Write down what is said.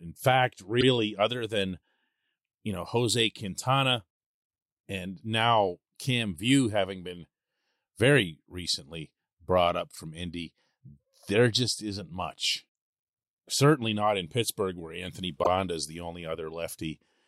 in fact, really, other than, you know, Jose Quintana and now Cam Vieaux having been very recently brought up from Indy, there just isn't much. Certainly not in Pittsburgh, where Anthony Banda is the only other lefty